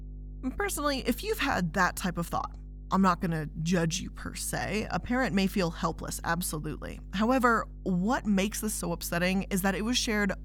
Personally, if you've had that type of thought, I'm not going to judge you per se. A parent may feel helpless, absolutely. However, what makes this so upsetting is that it was shared